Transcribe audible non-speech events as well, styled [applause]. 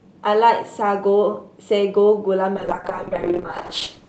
I like [unintelligible] Sago Gula Melaka very much